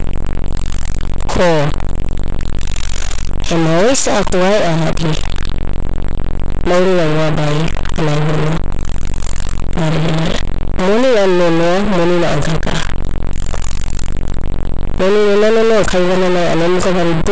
Ko ema oisa’aku ae’adi mauri na vovavaia ana nonoa. Badinana nana moni na nonoa, monina gaga’a. Monina nononanana kaivanana gavada